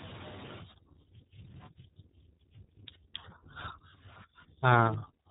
हाँ